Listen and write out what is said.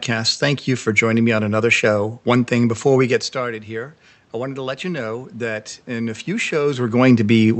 Podcast. Thank you for joining me on another show. One thing before we get started here, I wanted to let you know that in a few shows, we're going to be